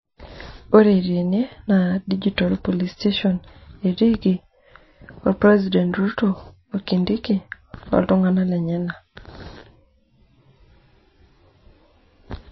ore tene naa digital police station etiiki olpresident ruto,o kindiki, oltung'anak lenyanak.